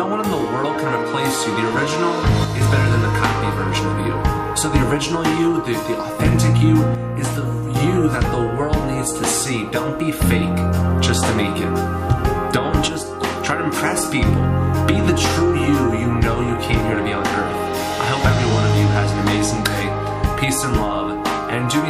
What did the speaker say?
one in the world can replace you. The original is better than the copy version of you. So the original you, the, the authentic you, is the you that the world needs to see. Don't be fake just to make it. Don't just try to impress people. Be the true you you know you came here to be on earth. I hope every one of you has an amazing day. Peace and love. And do me